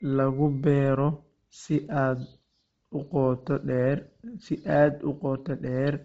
lagu beero si aad uqota deer